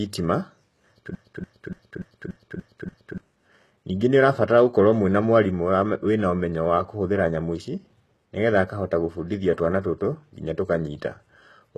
thitima, tondũ nĩngĩ nĩ ũrabatara gũkorwo mwĩna mwarimũ wĩna ũmenyo wa kũhũthĩra nyamũ ici, nĩgetha akahota gũbũndithia twana tũtũ nginya tũkanyita.